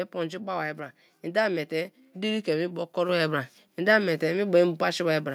ponji ba bai bra, ende a mi ete diri ke meebo kori bai bra,